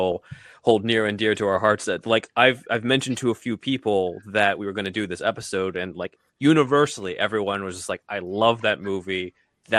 all hold near and dear to our hearts. That like I've I've mentioned to a few people that we were going to do this episode, and like universally, everyone was just like, "I love that movie. That